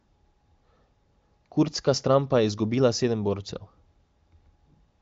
Kurdska stran pa je izgubila sedem borcev.